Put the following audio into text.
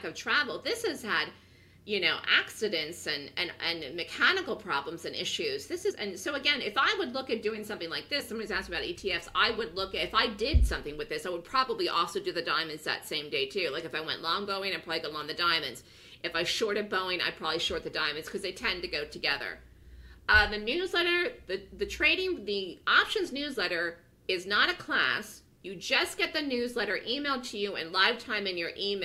of travel. This has had, you know, accidents and, and, and mechanical problems and issues. This is, and so again, if I would look at doing something like this, somebody's asked about ETFs, I would look, if I did something with this, I would probably also do the diamonds that same day too. Like if I went long Boeing, I'd probably go long the diamonds. If I shorted Boeing, I'd probably short the diamonds because they tend to go together. Uh, the newsletter, the, the trading, the options newsletter is not a class. You just get the newsletter emailed to you in live time in your email.